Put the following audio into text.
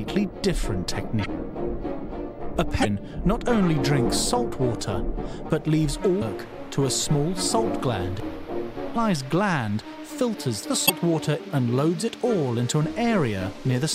different technique. A penguin not only drinks salt water, but leaves all work to a small salt gland. specialised gland filters the salt water and loads it all into an area near the